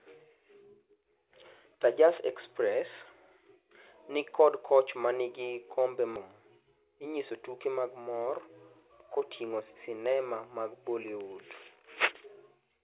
Tejas Express ni kod koch manigi kombe inyiso tuke mag mor koting'o sinema mag Bollywood.